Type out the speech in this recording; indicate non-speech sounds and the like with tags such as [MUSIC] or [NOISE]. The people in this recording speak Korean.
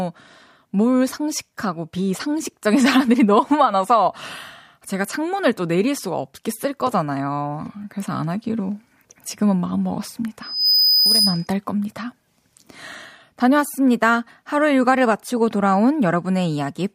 뭘 상식하고 비상식적인 [LAUGHS] 사람들이 너무 많아서 제가 창문을 또 내릴 수가 없게 쓸 거잖아요. 그래서 안 하기로 지금은 마음 먹었습니다. 올해는 안 딸 겁니다. 다녀왔습니다. 하루 일과를 마치고 돌아온 여러분의 이야기